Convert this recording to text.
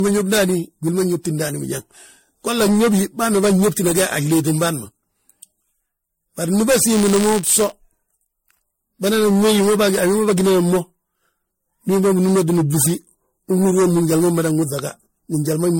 ma ñób ndaani, gwili ñóbti ndaani biñaŋ. Golla gñóbi bâan ba nñóbtina gi a gliitim bâan. Bari ndi bâsiimlina mo bso, bânan wéyi a wi ma bâgina mo, ndi winooni binúmnati blúŧi unhúri wommu njali ma mada wi ŧaga. Ngi njali ma